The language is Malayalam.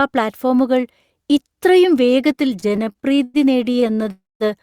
പ്ലാറ്റ്ഫോമുകൾ ഇത്രയും വേഗത്തിൽ ജനപ്രീതി നേടി എന്നത്